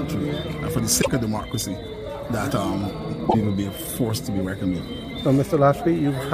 country and for the sake of democracy, that um, we will be forced to be reckoned with. So, Mr. Lashley, you've